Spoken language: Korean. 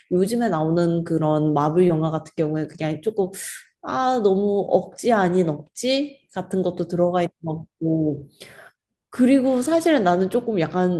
요즘에 나오는 그런 마블 영화 같은 경우에 그냥 조금 아 너무 억지 아닌 억지 같은 것도 들어가 있는 것 같고 그리고 사실 나는 조금 약간